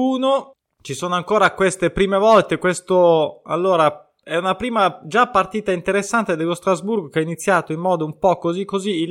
1. Ci sono ancora queste prime volte, questo allora è una prima già partita interessante dello Strasburgo che è iniziato in modo un po' così così. Il